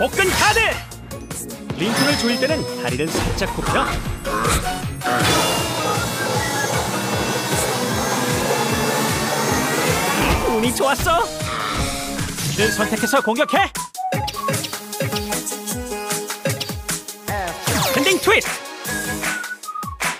살짝 굽혀 운이 좋았어 를 선택해서 공격해 핸딩 트위